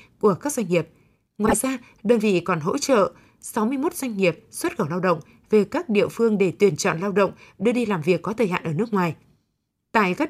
của các doanh nghiệp. Ngoài ra, đơn vị còn hỗ trợ 61 doanh nghiệp xuất khẩu lao động về các địa phương để tuyển chọn lao động đưa đi làm việc có thời hạn ở nước ngoài. Tại các